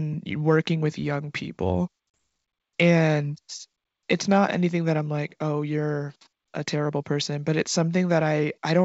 working with young people. And it's not anything that I'm like, oh, you're a terrible person, but it's something that I I don't